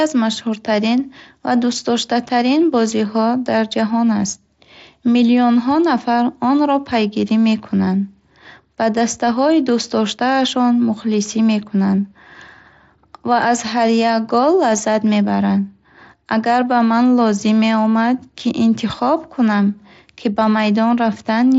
аз машҳуртарин ва дӯстдошатарин бозиҳо дар ҷаҳон аст. Миллионҳо нафар онро пайгирӣ мекунанд, ба дастаҳои дӯстдоштаашон мухлисӣ мекунанд ва аз ҳар як гол лаззат мебаранд. Агар ба ман лозим меомад, ки интихоб кунам, ки ба майдон рафтан